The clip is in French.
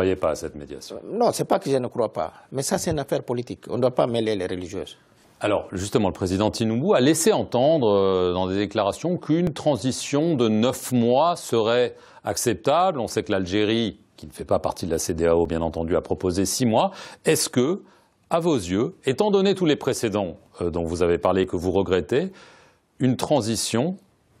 croyez pas à cette médiation Non, ce n'est pas que je ne crois pas. Mais ça, c'est une affaire politique. On ne doit pas mêler les religieuses. Alors, justement, le président Tinoubou a laissé entendre euh, dans des déclarations qu'une transition de neuf mois serait acceptable. On sait que l'Algérie, qui ne fait pas partie de la CDAO, bien entendu, a proposé six mois. Est-ce que, à vos yeux, étant donné tous les précédents euh, dont vous avez parlé et que vous regrettez, une transition